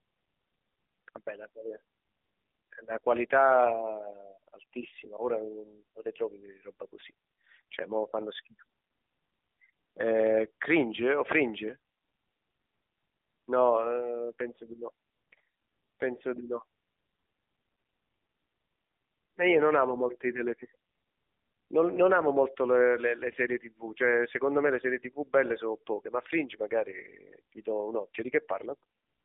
va bene, è una qualità altissima. Ora non, non ne trovi di roba così. Cioè, mo fanno schifo. Eh, cringe o fringe? No, eh, penso di no. Penso di no. E io non amo molti telefilm. Non, non amo molto le, le- le serie TV, cioè secondo me le serie TV belle sono poche, ma Fringe magari gli do un occhio. Di che parla?